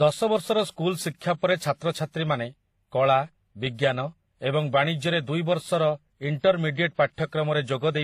ଦଶ ବର୍ଷର ସ୍କୁଲ ଶିକ୍ଷା ପରେ ଛାତ୍ରଛାତ୍ରୀମାନେ କଳା, ବିଜ୍ଞାନ, ଏବଂ ବାଣିଜ୍ୟରେ ଦୁଇ ବର୍ଷର ଇଣ୍ଟର୍ମିଡିଏଟ୍ ପାଠ୍ୟକ୍ରମରେ ଯୋଗ